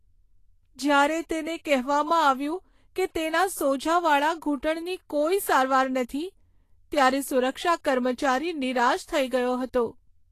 જ્યારે તેને કહેવામાં આવ્યું કે તેના સોજાવાળા ઘૂંટણની કોઈ સારવાર નથી ત્યારે સુરક્ષા કર્મચારી નિરાશ થઈ ગયો હતો.